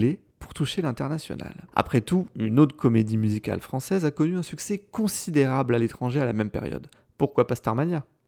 pour toucher l'international. Après tout, une autre comédie musicale française a connu un succès considérable à l'étranger à la même période. Pourquoi pas Starmania